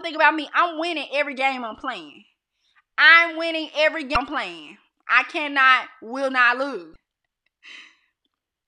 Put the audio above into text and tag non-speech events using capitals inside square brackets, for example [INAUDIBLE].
thing about me, I'm winning every game I'm playing. I'm winning every I'm playing. I cannot, will not lose. [LAUGHS]